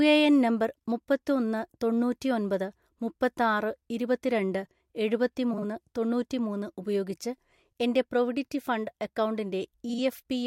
A N number മുപ്പത്തൊന്ന് തൊണ്ണൂറ്റി ഒമ്പത് മുപ്പതാറ് ഇരുപത്തരണ്ട് എഴുപത്തി മൂന്ന് തൊണ്ണൂറ്റി മൂന്ന് ഉപയോഗിച്ച് എൻ്റെ പ്രൊവിഡിറ്റ് ഫണ്ട് അക്കൗണ്ടിൻ്റെ ഇ എഫ് പി